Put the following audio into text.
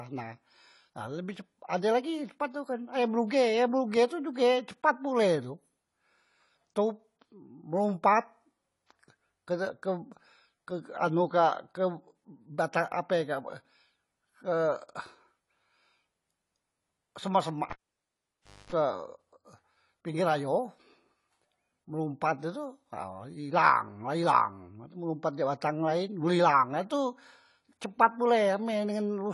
nah, nah lebih cep adelagi cepat tu kan ayam bruge ayam bruge tu juge cepat pule tu, tup melumpat ke ke ke anu kak, ke batang ape kak e semak- semak ke pengger ayo melompat he tu ha ilang la ilang, melumpat jak batang laen ilang, na itu cepat pule same dengan